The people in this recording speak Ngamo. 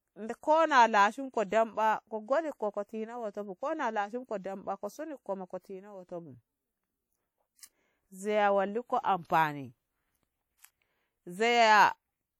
ndiko na lashinko damɓa ko goni koko tina wo'oto bu kona lashin ko damɓa ko si ko mo ko tino wo'oto bu zeya walli ko amfani zeya